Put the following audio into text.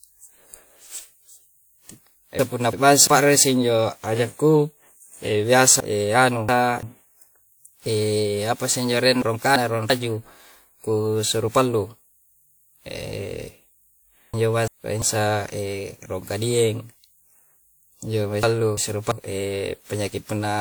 basse punna pandre sinjo aja'ku biasa anu apa senjo renna ron' ron' kaju ku suru pallu apa injo basa rongkadie injo basuru pallu penyakit punna